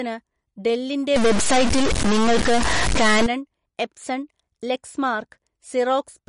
ഡെല്ലിന്റെ വെബ്സൈറ്റിൽ നിങ്ങൾക്ക് Canon, Epson, Lexmark, xerox